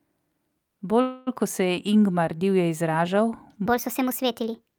Bolj ko se je Ingmar divje izražal, bolj so se mu svetili.